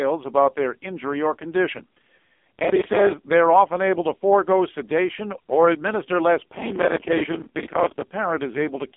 about their injury or condition. And he says they're often able to forego sedation or administer less pain medication because the parent is able to